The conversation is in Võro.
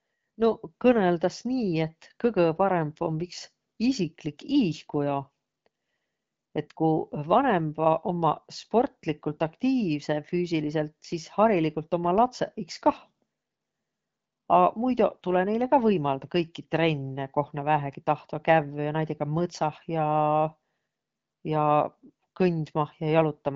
Noq, kõnõldas nii, et kõgõ parõmb om iks isiklik iihkujo. Et ku vanõmbaq ommaq sportligult aktiivsõq ja füüsilidselt, sis hariligult ommaq latsõq iks kah. A muidoq tulõ kah näile võimaldaq kõiki trenne, koh nä vähägi tahtvaq kävvüq ja näidega mõtsah ja, ja kõndmah ja jalotamah